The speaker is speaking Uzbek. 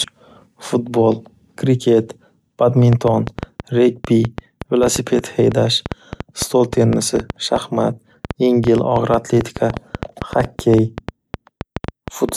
suzush, futbol, kriket, badminton, regbi, velosiped xedash, stol tennisi, shahmat, yengil og'ii atletika, xokkey,